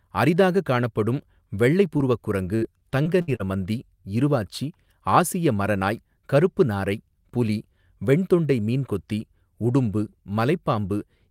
அரிதாகக் காணப்படும் வெள்ளைப் புருவக் குரங்கு, தங்க நிற மந்தி, இருவாச்சி, ஆசிய மரநாய், கருப்பு நாரை, புலி, வெண்தொண்டை மீன்கொத்தி, உடும்பு, மலைப் பாம்பு,